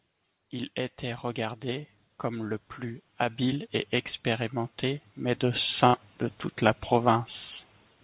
Il était regardé comme le plus habile et expérimenté médecin de toute la province.